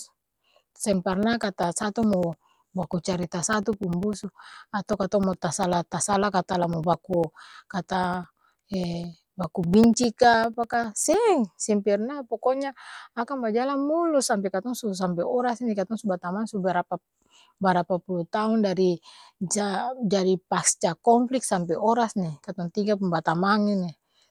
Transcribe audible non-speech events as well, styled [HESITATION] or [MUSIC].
seng parna kata satu mo baku carita satu pung busu ato katong mo tasala-tasala kata la mau baku kat [HESITATION] baku binci ka apa ka seng! Seng perna akang bajalang mulus sampe katong su sampe oras ni katong su batamang su berapa barapa-pulu taong dari ja dari paca konflik sampe oras ni katong tiga pung batamang ini.